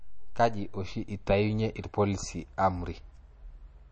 Kajii oshi itayunyie irpolisi amuri?